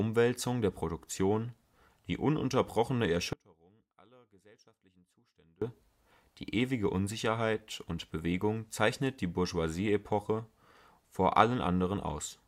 Umwälzung der Produktion, die ununterbrochene Erschütterung die ewige Unsicherheit und Bewegung zeichnet die Bourgeoisie-Epoche vor allen anderen aus